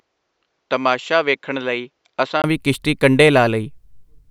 ਤਮਾਸ਼ਾ ਵੇਖਣ ਲਈ ਅਸਾਂ ਵੀ ਕਿਸ਼ਤੀ ਕੰਢੇ ਲਾ ਲਈ.